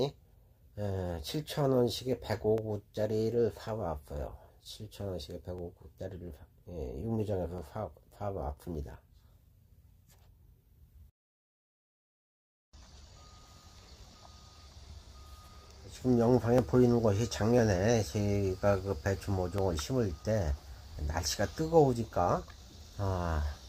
7 0 0 0원씩에 105구짜리를 사와왔어요 7 0 0 0원씩에 105구짜리를 예, 육미장에서 사와왔습니다 지금 영상에 보이는 것이 작년에 제가 그 배추 모종을 심을 때 날씨가 뜨거우니까 아,